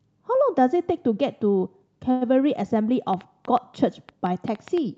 how long does it take to get to Calvary Assembly of God Church by taxi